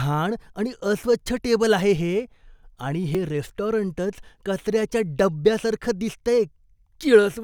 घाण आणि अस्वच्छ टेबल आहे हे आणि हे रेस्टॉरंटच कचऱ्याच्या डब्ब्यासारखं दिसतंय, किळसवाणं!